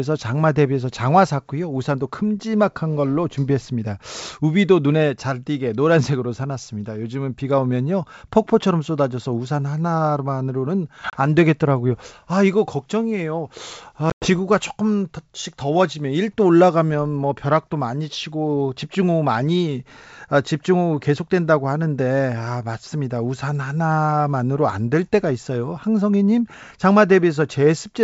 장마 대비해서 장화 샀고요. 우산도 큼지막한 걸로 준비했습니다. 우비도 눈에 잘 띄게 노란색으로 사놨습니다. 요즘은 비가 오면요 폭포처럼 쏟아져서 우산 하나만으로는 안 되겠더라고요. 아 이거 걱정이에요. 아 지구가 조금씩 더워지면 1도 올라가면 뭐 벼락도 많이 치고 집중호우 많이 아, 집중호우 계속된다고 하는데 아 맞습니다. 우산 하나만으로 안 될 때가 있어요. 항성희님 장마 대비해서 제습제